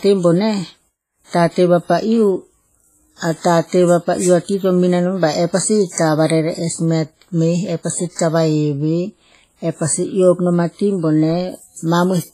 boneh, tateh vapa iuh, a tateh vapa iuh a ti to min enon ba e eh pasi hikta ba rere- es mea meh, e eh pasi ikta va heve. Eh pasi iuh akuh nom a ti boneh, mamoih